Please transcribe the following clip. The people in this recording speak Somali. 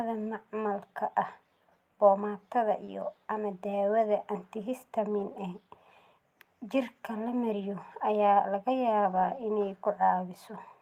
macmalka ah, boomaatada iyo/ama daawada antihistamiin ee jirka la mariyo ayaa laga yaabaa inay ku caawiso.